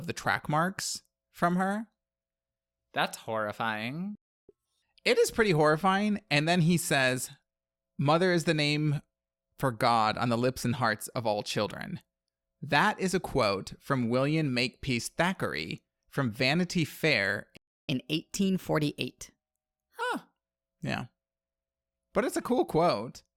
of the track marks from her. That's horrifying. It is pretty horrifying and then he says mother is the name for God on the lips and hearts of all children. That is a quote from William Makepeace Thackeray from Vanity Fair in 1848. Huh. Yeah. But it's a cool quote.